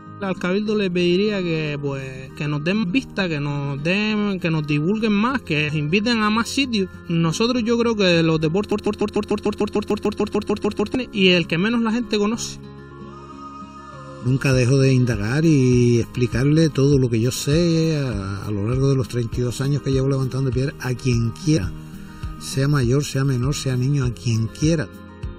Al cabildo le pediría pues, que, nos den más vista, que nos den, que nos divulguen más, que inviten a más sitios. Nosotros yo creo que los deportes tiene y el que menos la gente conoce. Nunca dejo de indagar y explicarle todo lo que yo sé a, lo largo de los 32 años que llevo levantando piedra a quien quiera, sea mayor, sea menor, sea niño, a quien quiera.